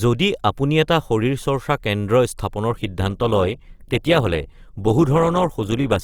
যদি আপুনি এটা শৰীৰচৰ্চা কেন্দ্ৰ স্থাপনৰ সিদ্ধান্ত লয়, তেতিয়াহ’লে বহুটো ধৰণৰ সজুলি